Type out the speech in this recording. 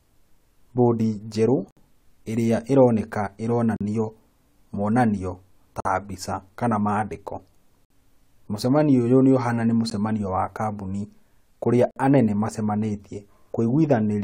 board njerũ ĩrĩa ĩroneka ĩronanio monanio ta mbica kana mandĩko. Mũcemanio ũyũ nĩ ũhana nĩ mũcemanio wa kambuni kũria anene macemanĩtie kũiguithanĩria